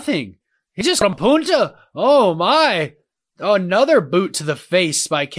nothing. He just from Punta. Oh my. Oh, another boot to the face by